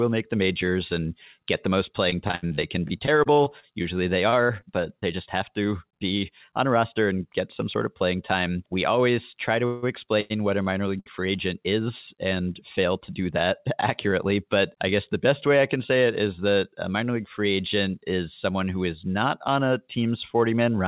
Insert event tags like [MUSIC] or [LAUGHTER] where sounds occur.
will make the majors and get the most playing time. They can be terrible, usually they are, but they just have to be on a roster and get some sort of playing time. We always try to explain what a minor league free agent is and fail to do that [LAUGHS] accurately. But I guess the best way I can say it is that a minor league free agent is someone who is not on a team's 40 man